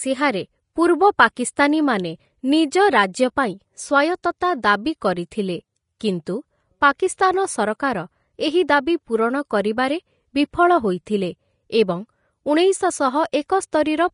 ମସିହାରେ, ପୂର୍ବ ପାକିସ୍ତାନୀମାନେ ନିଜ ରାଜ୍ୟ ପାଇଁ ସ୍ୱାୟତ୍ତତା ଦାବି କରିଥିଲେ, କିନ୍ତୁ ପାକିସ୍ତାନ ସରକାର ଏହି ଦାବି ପୂରଣ କରିବାରେ ବିଫଳ ହୋଇଥିଲେ, ଏବଂ ଉଣେଇଶଶହ ଏକସ୍ତରିର